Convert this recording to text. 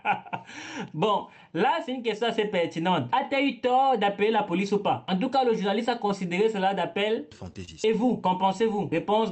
bon, là, c'est une question assez pertinente. a t eu tort d'appeler la police ou pas En tout cas, le journaliste a considéré cela d'appel fantaisiste. Et vous, qu'en pensez-vous Réponse